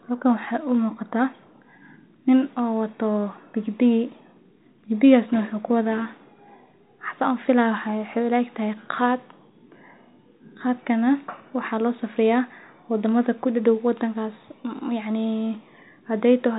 Halkan waxa u muuqata nin oo wato piki piki. piki piki gas na wuxuu ku wadaa xasa u filay haa laak iin taayi khaad. Khaad kana waxaa loo safraya waddamada ku dho dhow kuwo tan kaas um yani adeyto